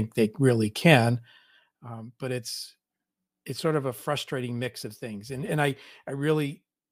think they really can. Um, but it's it's sort of a frustrating mix of things. And and I I really